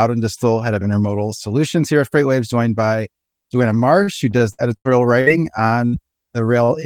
Baudendistel head of intermodal solutions here at FreightWaves, joined by Joanna Marsh, who does editorial writing on the rail